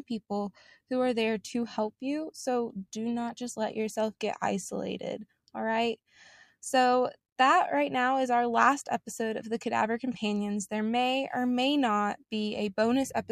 people who are there to help you. So do not just let yourself get isolated. All right. So that right now is our last episode of the Cadaver Companions. There may or may not be a bonus